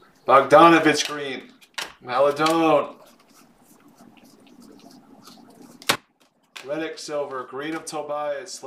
Bogdanovich green. Maladone. Reddick silver. Green of Tobias.